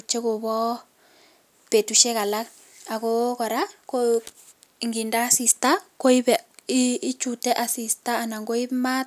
chegoboo betusyeek alaak agoo koraa ninde asista, koibe anan ichute asista anai koib maat